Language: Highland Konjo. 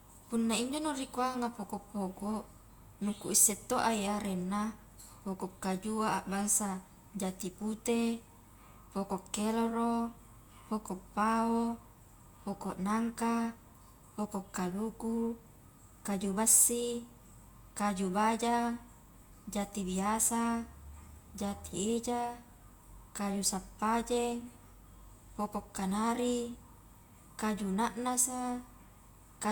Punna injo ni kuanga poko-poko nu kuisse to iya arenna, pokok kajua abansa jati pute, poko keloro, poko pao, poko nangka, poko kaluku, kaju bassi, kaju bajang, jati biasa, jati eja, kayu sappajeng, poko kanari, kaju na nasa,